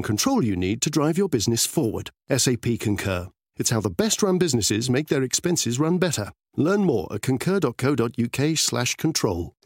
control you need to drive your business forward. SAP Concur. It's how the best run businesses make their expenses run better. Learn more at concur.co.uk/slash control.